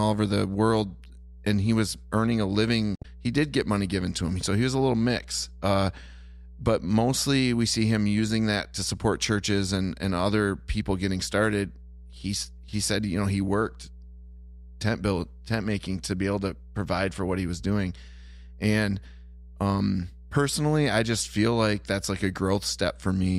all over the world and he was earning a living. He did get money given to him, so he was a little mix. Uh, but mostly, we see him using that to support churches and and other people getting started. He's he said, you know, he worked tent build tent making to be able to provide for what he was doing, and um, personally, I just feel like that's like a growth step for me